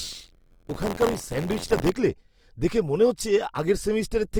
ওখানকার ওই স্যাণ্ডউইচটা দেখলে? দেখে মনে হচ্ছে আগের সেমেস্টার